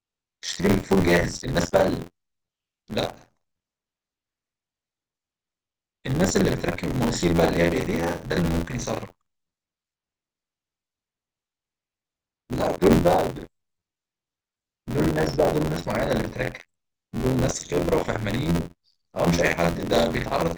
تشتري مقفول جاهز الناس بقى اللي... لا الناس اللي بتركب المواسير بقى اللي هي بايديها ده اللي ممكن يسرق لا دول بقى دول ناس بقى دول ناس معينه اللي بتركب دول ناس خبره وفهمانين اه مش اي حد ده بيتعرض